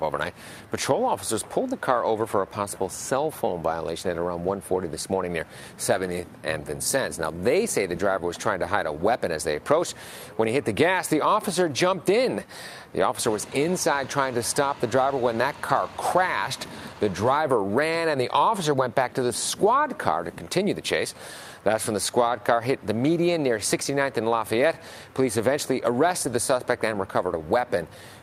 overnight. Patrol officers pulled the car over for a possible cell phone violation at around 1:40 this morning near 70th and Vincennes. Now, they say the driver was trying to hide a weapon as they approached. When he hit the gas, the officer jumped in. The officer was inside trying to stop the driver when that car crashed. The driver ran and the officer went back to the squad car to continue the chase. That's when the squad car hit the median near 69th and Lafayette. Police eventually arrested the suspect and recovered a weapon.